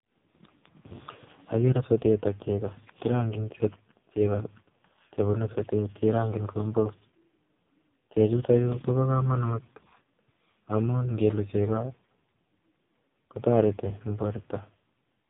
Agere sotet ak chego. Kirongyin chego chebunu sotet kombok. Chechuton chuu kobo kamanut amun ngeluu chego kotoreti en borto,